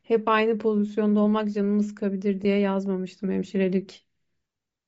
hep aynı pozisyonda olmak canımı sıkabilir diye yazmamıştım hemşirelik.